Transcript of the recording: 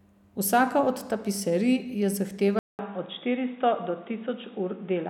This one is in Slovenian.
Vsaka od tapiserij je zahtevala od štiristo do tisoč ur dela.